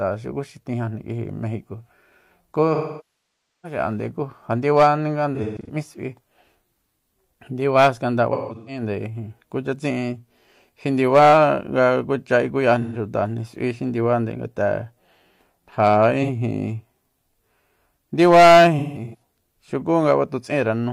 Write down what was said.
xuku xi tijñani k'ui mejico ku xi'a ja ndibaningande xi m'í s'ui ndiba skanda batutsinde ijin kucha tsi'in jindiba kucha ikuyajni xutajni kui xi ndibande ngat'a ja ijin ndiba ijin ndiba xuku nga batutsinre nu